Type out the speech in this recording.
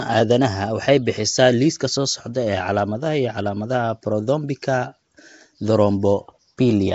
aDdanaha waxay bixisaa liiska soo socda ee calaamadaha iyo calaamadaha Prothrombinka thrombophilia.